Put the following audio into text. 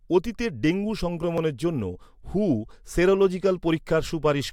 অতীতের ডেঙ্গু সংক্রমণের জন্য হু সেরোলজিক্যাল পরীক্ষার সুপারিশ